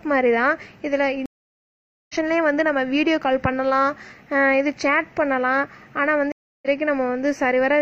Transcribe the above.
மாதிரி தான் இதில் அப்ளிகேஷன்லேயே வந்து நம்ம வீடியோ கால் பண்ணலாம் இது சேட் பண்ணலாம் ஆனால் வந்து வரைக்கும் நம்ம வந்து சரிவர